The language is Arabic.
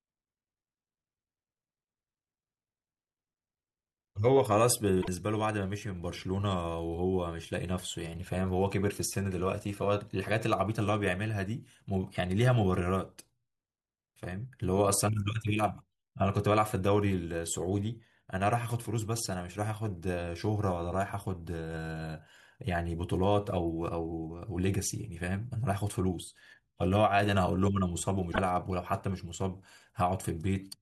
هو خلاص بالنسبه له بعد ما مشي من برشلونه وهو مش لاقي نفسه يعني فاهم هو كبر في السن دلوقتي فهو الحاجات العبيطه اللي هو بيعملها دي مب- يعني ليها مبررات فاهم اللي هو اصلا انا دلوقتي بلعب انا كنت بلعب في الدوري السعودي انا رايح اخد فلوس بس انا مش رايح اخد آه، شهرة ولا رايح اخد آه، يعني بطولات او او او ليجاسي يعني فاهم انا رايح اخد فلوس فاللي هو عادي انا هقول لهم انا مصاب ومش هلعب ولو حتى مش مصاب هقعد في البيت